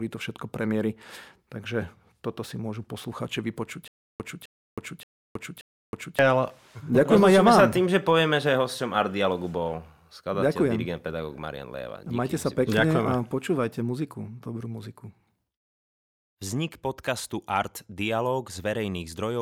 to všetko premiéry, takže toto si môžu posluchače vypočuť. prišiel. Ďakujem aj ja vám. sa tým, že povieme, že hosťom Art Dialogu bol skladateľ, Ďakujem. dirigent, pedagóg Marian Léva. Díky, Majte sa pekne Ďakujem. a počúvajte muziku, dobrú muziku. Vznik podcastu Art Dialog z verejných zdrojov